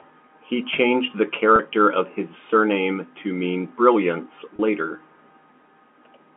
He changed the character of his surname to mean "Brilliance" later.